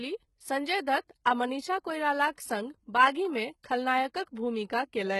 संजय दत्त आ मनीषा कोइरालाक सङ्ग 'बागी' मे खलनायकक भूमिका कयलथि।